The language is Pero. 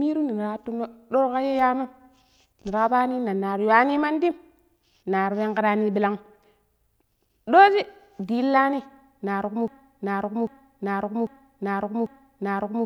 miru nirati noddo tuka iyano nira kabani nannari ywani mandim nari penki rani bilang'm ɗoji da ilani nari kumu